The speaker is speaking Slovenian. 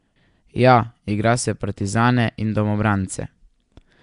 Ja, igra se partizane in domobrance.